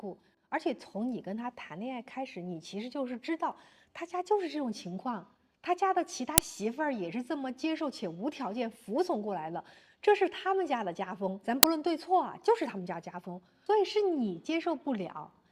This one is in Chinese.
固。而且从你跟他谈恋爱开始，你其实就是知道他家就是这种情况，他家的其他媳妇儿也是这么接受且无条件服从过来的，这是他们家的家风。咱不论对错啊，就是他们家家风。所以是你接受不了，